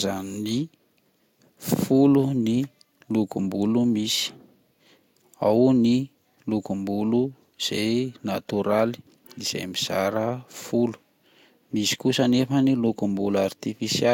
karazany folo ny lokom-bolo misy ao ny lokom-bolo zay natoraly izay mizara folo misy kosa nefa ny lokom-bolo artifisialy